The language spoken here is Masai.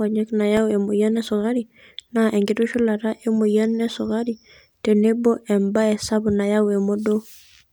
oonkonyek nayau emoyian esukari naa enkitushulata emoyian esukari tenebo embae sapuk nayau emodoo.